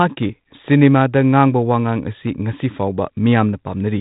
ꯃꯍꯥꯛꯀꯤ ꯁꯤꯅꯦꯃꯥꯗ ꯉꯥꯡꯕ ꯋꯉꯥꯡ ꯑꯁꯤ ꯉꯁꯤ ꯐꯥꯎꯕ ꯃꯤꯌꯥꯝꯅ ꯄꯥꯝꯅꯔꯤ꯫